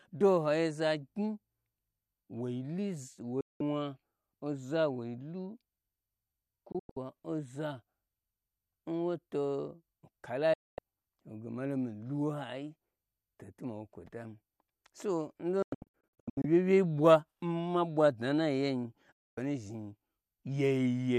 doho hagye zagnyi woi liz woi wna oza woi lu kwo kwa oza n woto n kalai ma gna ge malo mi luwo n hai to toma wo kwoi damin so n lonu omi wyei wyei ɓwa n ma ɓwa dna n na nyi ye nyi okwonu zhni ye ye